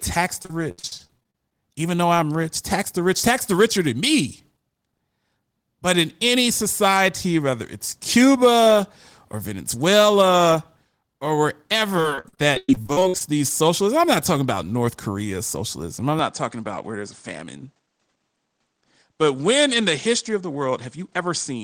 tax the rich, even though I'm rich. Tax the rich, tax the richer than me. But in any society, whether it's Cuba, or Venezuela or wherever that evokes these socialism. I'm not talking about North Korea socialism. I'm not talking about where there's a famine. But when in the history of the world have you ever seen